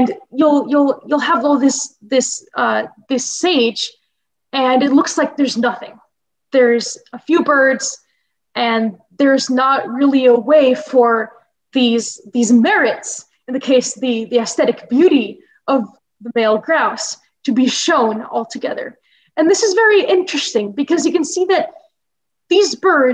you'll, you'll, you'll have all this, this, uh, this sage and it looks like there's nothing. There's a few birds and there's not really a way for these, these merits, in the case, the, the aesthetic beauty of the male grouse to be shown altogether. And this is very interesting because you can see that these birds